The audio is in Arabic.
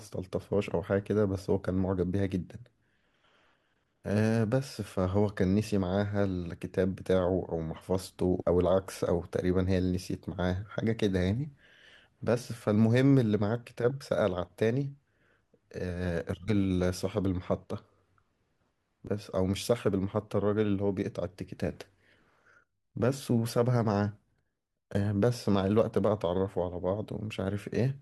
استلطفهاش او حاجة كده بس هو كان معجب بيها جدا آه بس فهو كان نسي معاها الكتاب بتاعه او محفظته او العكس او تقريبا هي اللي نسيت معاه حاجة كده يعني بس فالمهم اللي معاه الكتاب سأل على التاني آه الراجل صاحب المحطة بس او مش صاحب المحطة الراجل اللي هو بيقطع التيكيتات بس وسابها معاه آه بس مع الوقت بقى اتعرفوا على بعض ومش عارف ايه